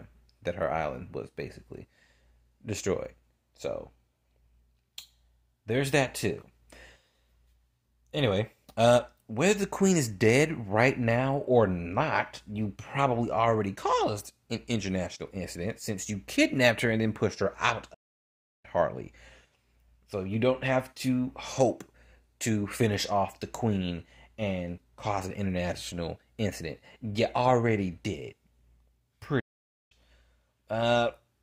that her island was basically destroyed. So there's that too. Anyway, uh whether the queen is dead right now or not, you probably already caused an international incident since you kidnapped her and then pushed her out Harley. So you don't have to hope to finish off the queen and cause an international incident. You already did, pretty Uh,